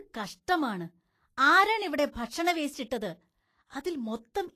കഷ്ടമാണ്, ആരാണിവിടെ ഭക്ഷണവേസ്റ്റ് ഇട്ടത്? അതില്‍ മൊത്തം